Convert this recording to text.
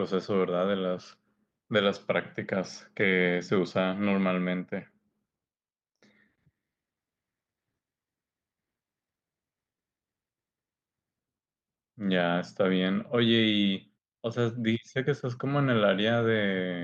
proceso, ¿verdad? De las, de las prácticas que se usa normalmente. Ya está bien. Oye, y, o sea, dice que estás como en el área de